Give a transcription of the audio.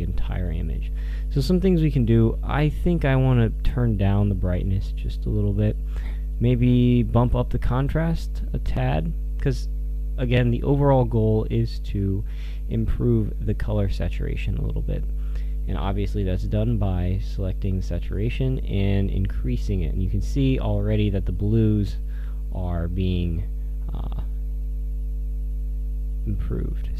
entire image. So some things we can do, I think I want to turn down the brightness just a little bit. Maybe bump up the contrast a tad, because again, the overall goal is to improve the color saturation a little bit. And obviously that's done by selecting saturation and increasing it. And you can see already that the blues are being uh, improved.